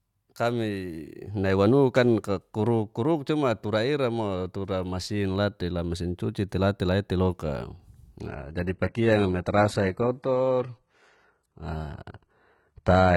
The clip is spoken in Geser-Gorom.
kami nai wanukan kakuruk kuruk cuma tura ira mo tura masin la te la masin cuci tela tela i teloka a jadi pakiang a meterasa ikotor a ta